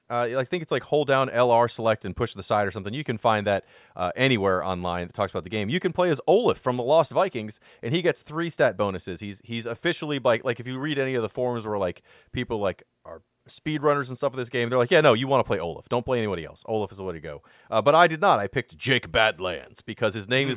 uh, I think it's like hold down LR select and push to the side or something, you can find that uh, anywhere online that talks about the game. You can play as Olaf from the Lost Vikings, and he gets three stat bonuses. He's he's officially like like if you read any of the forums where like people like are speedrunners and stuff of this game, they're like, yeah, no, you want to play Olaf. Don't play anybody else. Olaf is the way to go. Uh, but I did not. I picked Jake Badlands because his name mm-hmm. is